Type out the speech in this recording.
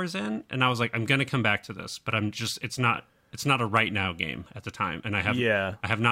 in and I was like I'm going to come back to this, but I'm just it's not it's not a right now game at the time and I have yeah. I have not